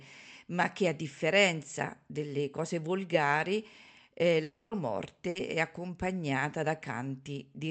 ma che a differenza delle cose volgari, eh, la morte è accompagnata da canti di